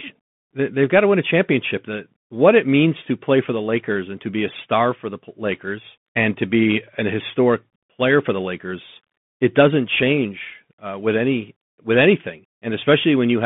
They've got to win a championship. The what it means to play for the Lakers and to be a star for the Lakers and to be an historic player for the Lakers, it doesn't change uh, with any with anything. And especially when you